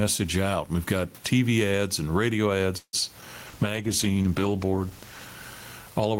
message out. We've got TV ads and radio ads, magazine, billboard, all of